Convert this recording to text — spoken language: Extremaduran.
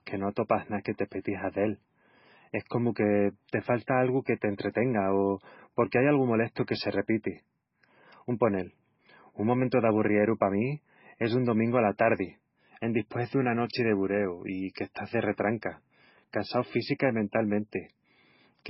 que no atopas ná que te peti hazel... es comu que te falta algu que t'entretenga o porque ai algu molestu que se repiti. Un ponel, un momentu d'aburrieru, pa mí, es un domingu ala tardi, endispués duna nochi de bureu, i que estás de retranca, cansau física i mentalmenti...